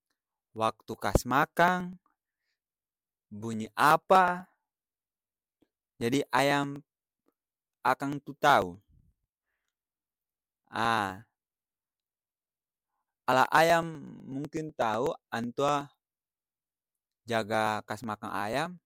waktu kas makang, bunyi apa, jadi ayam akang tu tau. A a la ayam mungkin tau antua jaga kas makang ayam,